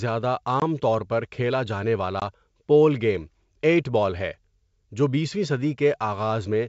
زیادہ عام طور پر کھیلا جانے والا پول گیم ایٹ بال ہے، جو بیسویں صدی کے آغاز میں